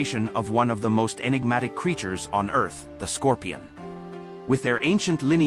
of one of the most enigmatic creatures on Earth, the scorpion. With their ancient lineage